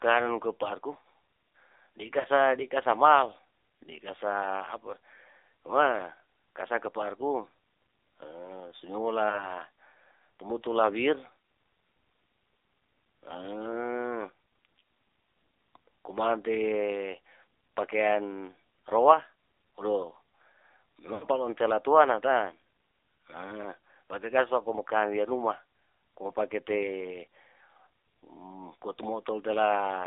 Kekanan kepa aku di kasa di kasa mal di kasa apa ma kasa kepaarku sunyongola temu tulawir kumaan te pakean roa odoh memang palontelatua natan mapekaso mopea kere ka rianuma mopakete ko' tumotol tela